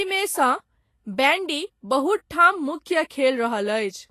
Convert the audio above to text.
एहिमे सँ, बैण्डी, बहुत ठाम मुख्य खेल रहल अछि।